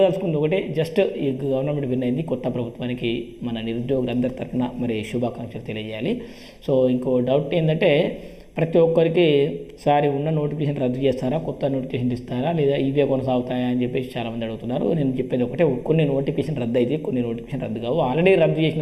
చెప్పదలుచుకుంది ఒకటి జస్ట్ ఈ గవర్నమెంట్ విన్ అయింది కొత్త ప్రభుత్వానికి మన నిరుద్యోగులందరి తరఫున మరి శుభాకాంక్షలు తెలియజేయాలి సో ఇంకో డౌట్ ఏంటంటే ప్రతి ఒక్కరికి సారి ఉన్న నోటిఫికేషన్ రద్దు చేస్తారా కొత్త నోటిఫికేషన్ ఇస్తారా లేదా ఇవే కొనసాగుతాయా అని చెప్పేసి చాలామంది అడుగుతున్నారు నేను చెప్పేది ఒకటే కొన్ని నోటిఫికేషన్ రద్దు అయితే కొన్ని నోటిఫికేషన్ రద్దు కావు ఆల్రెడీ రద్దు చేసిన